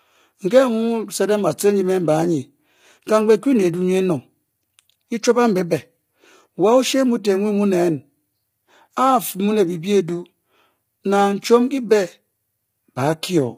ke mu n-set ng bacin mbe mbe anyi n-fu kangbe, kyu ng ne eduu nyi enong a afi ne eduu nyi enongnang chwom kyi-bi